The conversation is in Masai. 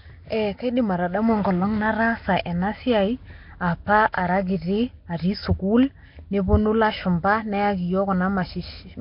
Yes i can remember the days i did this as a kid when i was in school when some foreigners came and